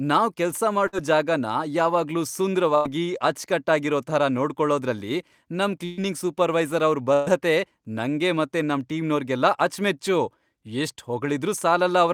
ನಾವ್ ಕೆಲ್ಸ ಮಾಡೋ ಜಾಗನ ಯಾವಾಗ್ಲೂ ಸುಂದ್ರವಾಗಿ, ಅಚ್ಚ್ಕಟ್ಟಾಗಿರೋ ಥರ ನೋಡ್ಕೊಳೋದ್ರಲ್ಲಿ ನಮ್ ಕ್ಲೀನಿಂಗ್ ಸೂಪರ್ವೈಸರ್ ಅವ್ರ್ ಬದ್ಧತೆ ನಂಗೆ ಮತ್ತೆ ನಮ್ ಟೀಮ್ನೋರ್ಗೆಲ್ಲ ಅಚ್ಮೆಚ್ಚು, ಎಷ್ಟ್ ಹೊಗಳಿದ್ರೂ ಸಾಲಲ್ಲ